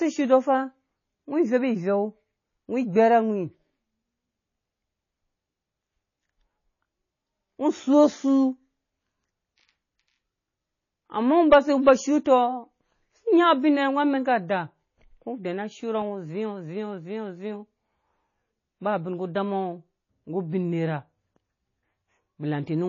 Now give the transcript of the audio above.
si shutɔ fengɔ veupo iveu ngɔ gberho awii ngɔ suwɔ su amma ngɔ ba shutɔ si nyaɔ ubin nerha nggu amɛn ka daa ngɔ dɛɛ na shurha ngɔ ziɔ ziɔ ziɔ ziɔ ba bin ku dama ngɔ nggu ubin nerha be lateni